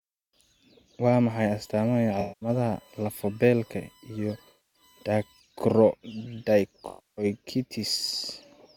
Waa maxay astamaha iyo calaamadaha lafo-beelka iyo dacryocystitis?